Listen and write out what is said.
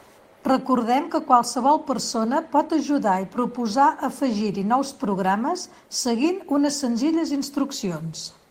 Recordem que qualsevol persona pot ajudar i proposar afegir-hi nous programes seguint unes senzilles instruccions.